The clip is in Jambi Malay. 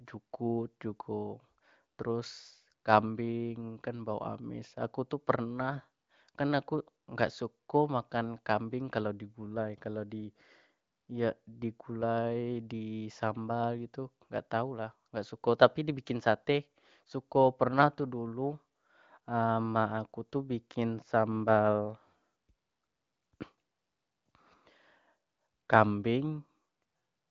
jukut jugo, terus kambing kan bauk amis, aku pernah kan aku dak suko makan kambing kalo di gulai kalo di sambal gitu dak tau tapi bikin sate suko pernah tu dulu mak aku tu bikin sambal kambing